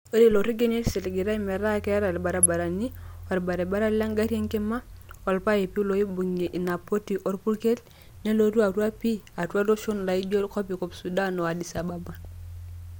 Oree ilo rekia nesiligitay metaa keeta ilbaribarani, olbaribara legari enkima, olpaipi looibunge ina poti olpurkeli, neloo atua pii atua iloshon laajio kopikop Sudan o Adisa Ababa.